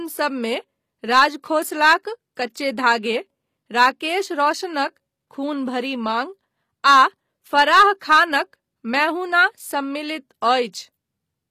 सभमे राज खोसलाक 'कच्चे धागे', राकेश रोशनक 'खून भरी माँग' आ फराह खानक 'मैं हूं ना' सम्मिलित अछि।